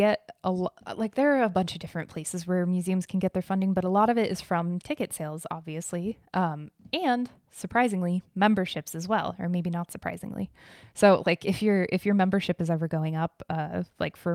get a lot, like there are a bunch of different places where museums can get their funding, but a lot of it is from ticket sales, obviously, um, and surprisingly, memberships as well, or maybe not surprisingly. So, like if your if your membership is ever going up, uh, like for